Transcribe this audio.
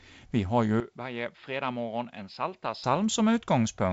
Vi har ju varje fredag morgon en saltarsalm som utgångspunkt,